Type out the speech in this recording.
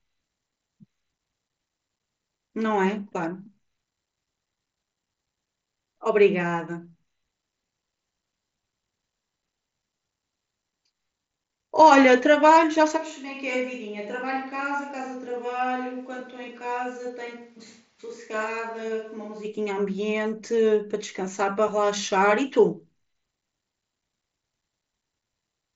Não é? Claro. Obrigada. Olha, trabalho, já sabes como é que é a vidinha. Trabalho, casa, casa, trabalho. Quando estou em casa, tenho sossegada, com uma musiquinha ambiente, para descansar, para relaxar. E tu?